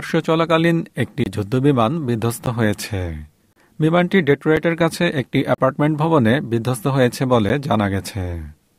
এয়ারশো চলাকালীন একটি যুদ্ধবিমান বিধ্বস্ত হয়েছে বিমানটি ডেট্রয়েটের কাছে একটি অ্যাপার্টমেন্ট ভবনে বিধ্বস্ত হয়েছে বলে জানা গেছে